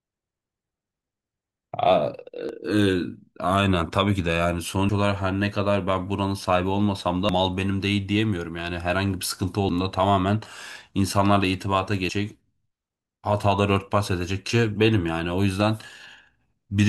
A- e, e, aynen tabii ki de yani sonuç olarak her ne kadar ben buranın sahibi olmasam da mal benim değil diyemiyorum. Yani herhangi bir sıkıntı olduğunda tamamen insanlarla irtibata geçecek, hataları örtbas edecek kişi benim yani. O yüzden